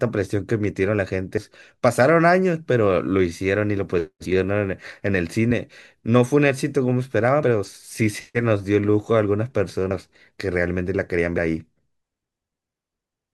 presión que emitieron la gente, es- pasaron años, pero lo hicieron y lo pusieron en, en el cine. No fue un éxito como esperaban, pero sí se nos dio lujo a algunas personas que realmente la querían ahí.